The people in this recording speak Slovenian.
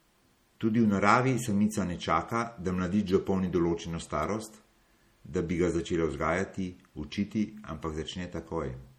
Tudi v naravi samica ne čaka, da mladič dopolni določeno starost, da bi ga začela vzgajati, učiti, ampak začne takoj.